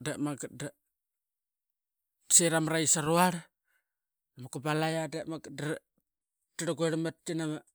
dep magat dase ramarai sa ruarl ama kabalayi drarlguir matki namuga,